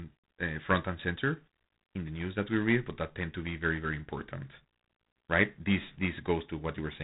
uh, front and center in the news that we read, but that tend to be very, very important right? This this goes to what you were saying